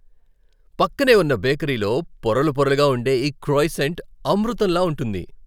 పక్కనే ఉన్న బేకరీలో పొరలు పొరలుగా ఉండే ఈ క్రోయిసెంట్ అమృతంలా ఉంటుంది.